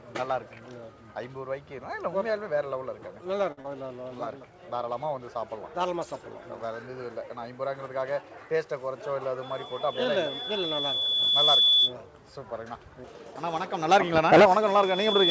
நல்லா இருக்கு ஐம்பது ரூபாய்க்கு இல்லை உண்மையாலுமே வேற லெவலில் இருக்காங்க நல்லா இருக்கும் நல்லா இருக்கு தாராளமாக வந்து சாப்பிடலாம் தாராளமாக சாப்பிடலாம் வேற எந்த இது இல்லை நான் ஐம்பது ரூபாங்கிறதுக்காக டேஸ்ட்டை குறைச்சோ இல்லை அது மாதிரி போட்டு அப்படி இல்லை நல்லா இருக்கு நல்லா இருக்கு சூப்பருங்கண்ணா அண்ணா வணக்கம் நல்லா இருக்கீங்களா வணக்கம் நல்லா இருக்கேன் நீங்கள் எப்படி இருக்கீங்க ரொம்ப